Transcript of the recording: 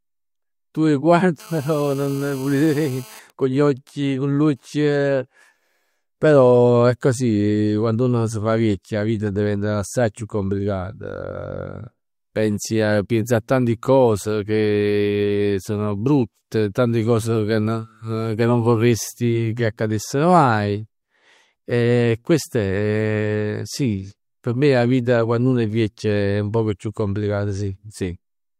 Tu 'e guardi però nun vulè con gli occhi, cu l'uocchi. Però eh è così quando uno s' fa viecchio, 'a vita diventa assaje chiù complicat. Pensi, pienz a tanti cos che sono brutte, tanti cos sono che non vorresti che accadessero mai. E questo sì, p' me 'a vita quann uno è viecchio è nu poc chiù complicata sì, sì.